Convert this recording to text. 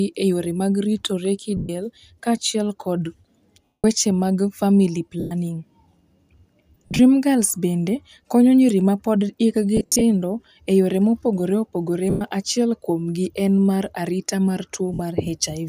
e yore mag ritore kidel kaachiel kod weche mag family planning. Dream girls bende konyo nyiri ma hikgi pod tindo e yore mopogore opogore ma achiel kuomgi en arita mar tuo mar HIV.